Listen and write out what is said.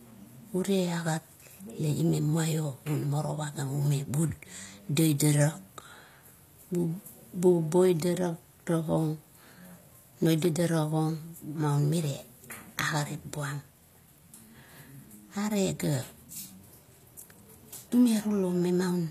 rure agat laman wanlo morowa ang bun, dea darak, boi boi darak, noi dadarakong ure agarip buam. Are gak, tume rulo memaun